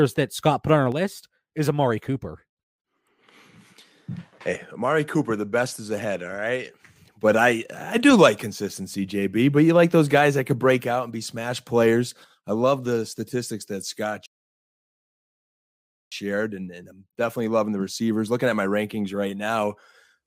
that Scott put on our list is Amari Cooper. Hey, Amari Cooper, the best is ahead. All right, but I I do like consistency, JB. But you like those guys that could break out and be smash players. I love the statistics that Scott shared, and, and I'm definitely loving the receivers. Looking at my rankings right now,